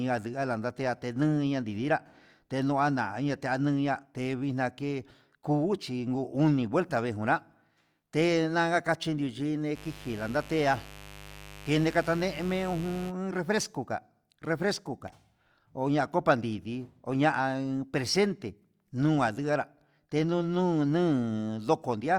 naningu ndanda tea ninuña ndii ndira tenua naya'a teominra anuña tevix nake'e kuu uchi uun oni vuelta vengunrá tenga kachi nuyini ijilandea kene kataneme jun refresco ka refresco ka oña kuta nrivii oñan presente nu'a nduanra tenuu nun nun ndoko ndia